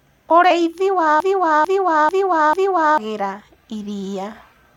ũrĩithi wa ucangagira iria